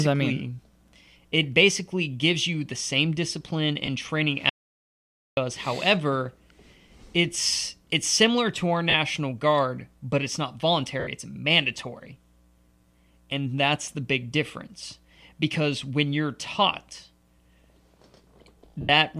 that mean? it basically gives you the same discipline and training as does. However, it's it's similar to our national guard, but it's not voluntary, it's mandatory. And that's the big difference because when you're taught that